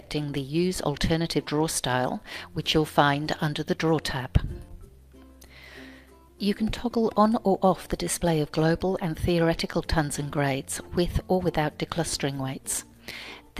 selecting the Use Alternative Draw Style, which you'll find under the Draw tab. You can toggle on or off the display of global and theoretical tons and grades with or without declustering weights.